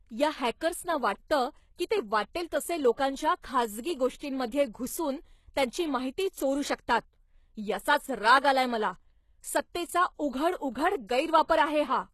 या हॅकर्सना वाटतं की ते वाटेल तसे लोकांच्या खाजगी गोष्टींमध्ये घुसून त्यांची माहिती चोरू शकतात, याचाच राग आलाय मला. सत्तेचा उघड उघड गैरवापर आहे हा.